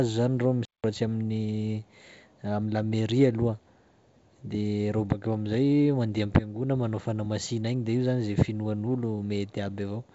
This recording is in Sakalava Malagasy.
zany reo misoratsy amin'ny amy la mairie aloha, de rô bakeo am'zay mandeha am-piangona manao fanamasina agny de io zany zay finoan'olo mety aby avao,